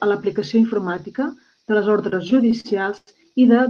a l'aplicació informàtica de les ordres judicials i de